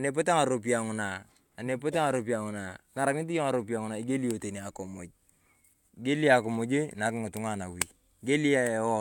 epote ng’aropeyae ng’unaa, ani epote ng'aropeyae ng'unaa king’arakinete yong ng’aropeyae ng'unaa igeli yong tani akimuj. Igeli akimuj naak ng’itung’a anawi. Igeli eoru